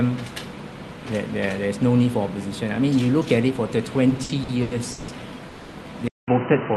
them that there, there's no need for opposition. I mean, you look at it for the 20 years, they have voted for us. They